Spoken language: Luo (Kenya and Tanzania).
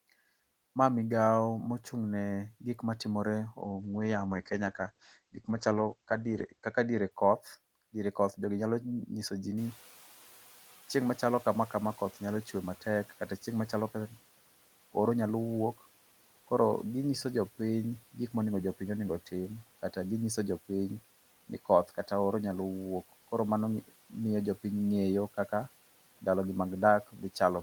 Mae migao mochung'ne gik matimore e ong'ue yamo e Kenya kae. Gik matimore kaka dier kaka diere koth, diere koth jogi nyalo nyisoji ni chieng' machalo kama kama koth nyalo chwe matek kata chieng' machalo kama oro nyalo wuok, koro ginyiso jopiny gik monego jopiny otim. Kata ginyiso jopiny ni koth kata oro nyalo wuok. Koro mano miyo jopiny ng'eyo kaka ndalo gi mag dak dhi chalo